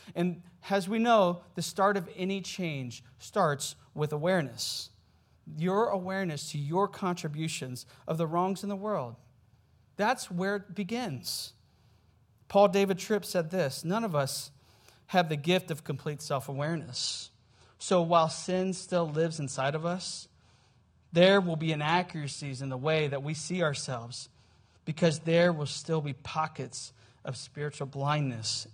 And as we know, the start of any change starts with awareness your awareness to your contributions of the wrongs in the world. That's where it begins. Paul David Tripp said this None of us have the gift of complete self awareness. So while sin still lives inside of us, there will be inaccuracies in the way that we see ourselves because there will still be pockets of spiritual blindness